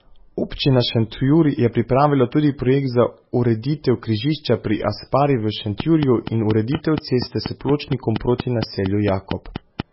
Občina Šentjur je pripravila tudi projekt za ureditev križišča pri Aspari v Šentjurju in ureditev ceste s pločnikom proti naselju Jakob.